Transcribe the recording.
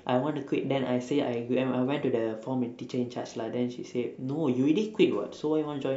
I want to quit then I say I when I went to the form teacher in charge lah then she say no you already quit [what] so why you want to join